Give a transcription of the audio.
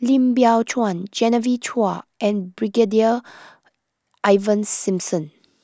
Lim Biow Chuan Genevieve Chua and Brigadier Ivan Simson